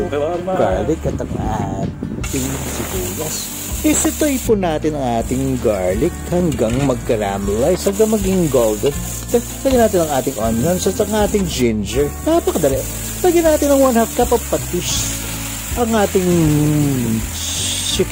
garlic, at ang ating sibuyas. Isitoy po natin ang ating garlic hanggang mag-caramelize, hanggang maging golden. Lagyan natin ang ating onions at ang ating ginger. Napakadali. Lagyan natin ang 1 half cup of patis ang ating chicken.